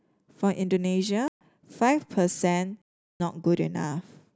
for Indonesia five per cent not good enough